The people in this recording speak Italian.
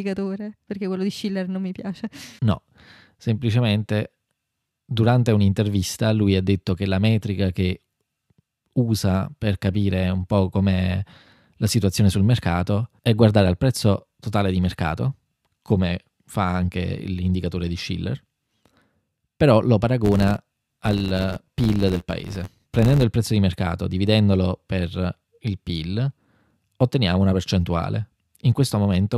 indicatore, perché quello di Schiller non mi piace. No, semplicemente durante un'intervista lui ha detto che la metrica che usa per capire un po' com'è la situazione sul mercato è guardare al prezzo totale di mercato, come fa anche l'indicatore di Schiller però lo paragona al PIL del paese. Prendendo il prezzo di mercato, dividendolo per il PIL, otteniamo una percentuale. In questo momento